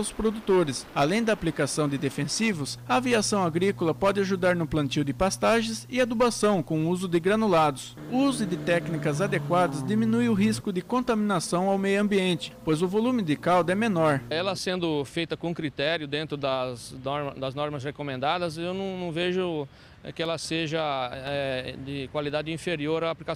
aos produtores, além da aplicação aplicação de defensivos, a aviação agrícola pode ajudar no plantio de pastagens e adubação com o uso de granulados. O uso de técnicas adequadas diminui o risco de contaminação ao meio ambiente, pois o volume de calda é menor. Ela sendo feita com critério dentro das, normas recomendadas, eu não, não vejo é que ela seja é, de qualidade inferior à aplicação